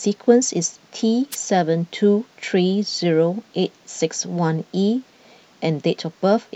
sequence is T seven two three zero eight six one E and date of birth